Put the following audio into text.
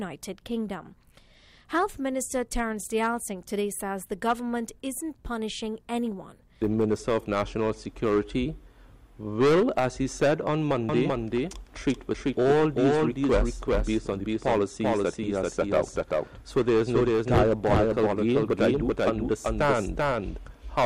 United Kingdom. Health Minister Terrence Deyalsingh today says the government isn't punishing anyone. The Minister of National Security will, as he said on Monday, treat with all these requests based on the policies that he has set out. So there is no diabolical game, but I do understand